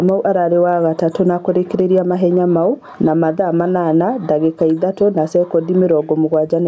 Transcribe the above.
Kamau ararĩ wa gatatũ na kũrĩkia mahenya mau na mathaa manana na ngakĩka ithatũ na sekondi mĩrongo mũgwanja na